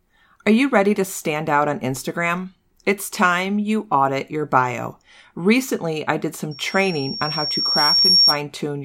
Are you ready to stand out on Instagram? It's time you audit your bio. Recently, I did some training on how to craft and fine tune